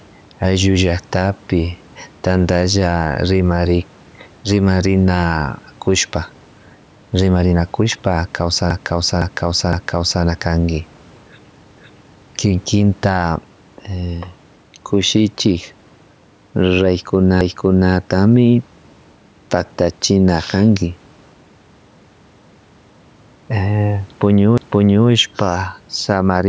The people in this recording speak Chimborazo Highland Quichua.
ayllu llaktapi tantalla rimari rimarina kushpa rimarinukushpa kawsana kanki kinkinta kushichik raykunatami patachina kanki puñushpa samarina